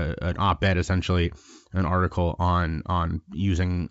an op-ed, essentially an article on on using uh,